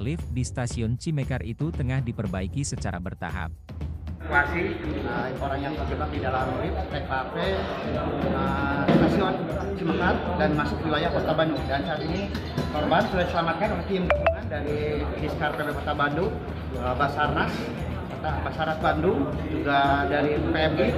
lift di stasiun Cimekar itu tengah diperbaiki secara bertahap. Masih eh, nah, orang yang terjebak di dalam lift, TKP, nah, eh, stasiun Cimekar, dan masuk wilayah Kota Bandung. Dan saat ini korban sudah diselamatkan oleh tim gabungan dari Diskar PP Kota Bandung, eh, Basarnas, serta Basarnas Bandung, juga dari PMI,